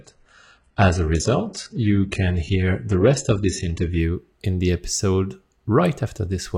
As a result, you can hear the rest of this interview in the episode right after this